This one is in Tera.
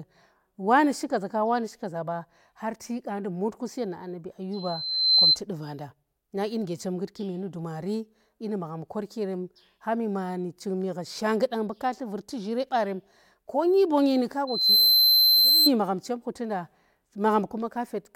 wane shi kaza ka ba har tuyi qaandi mut ku siyen nu annabi Ayuba, kom tudu vaanda, nadyi nuge chem ngutki meeni dumari dyinu magham korki yerem, hami mani ching mi gha shanggudang mbu katlu, vurti zhire barem konyi bonye nu ka gwaki ren ngutmi magham chem khuti nda, magham kuma ka fet